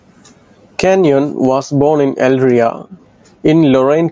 Kenyon was born in Elyria, in Lorain